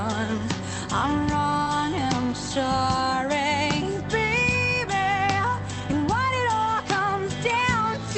gone. I'm wrong and I'm sorry.